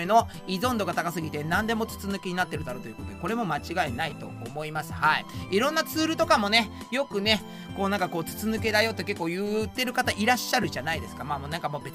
への依存度が高すぎて何でも筒抜きになってるだろうということで、これも間違いないと思います。はい。いろんなツールとかもね、よくね、こうなんかこう筒抜けだよって結構言ってる方いらっしゃるじゃないですかまあもうなんかもう別